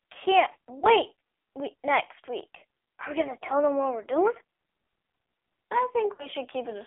can't wait we- next week. Are we going to tell them what we're doing? I think should keep it a